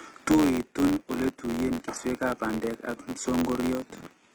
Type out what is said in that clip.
tuitun ole tuiye keswekap bandek ak msogoroit